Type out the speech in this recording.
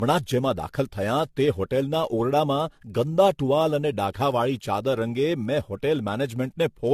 હમણાં જ જેમાં દાખલ થયાં તે હોટલના ઓરડામાં ગંદા ટુવાલ અને ડાઘાવાળી ચાદર અંગે મેં હોટલ મેનેજમેન્ટને ફોન